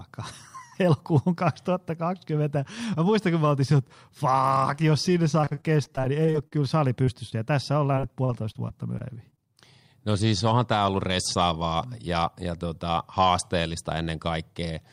saakka. Elokuun 2020. Mä muistan, kun mä oltin että fuck, jos sinne saakka kestää, niin ei ole kyllä sali pystyssä. Ja tässä ollaan nyt puolitoista vuotta myöhemmin. No siis onhan tämä ollut ressaavaa ja, ja tota, haasteellista ennen kaikkea.